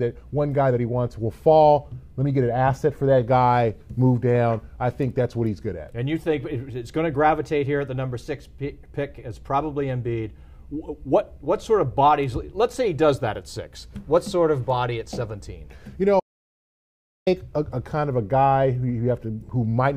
that one guy that he wants will fall. Let me get an asset for that guy, move down. I think that's what he's good at. And you think it's going to gravitate here at the number six pick? is probably Embiid what what sort of bodies let's say he does that at six what sort of body at 17 you know take a, a, kind of a guy who you have to who might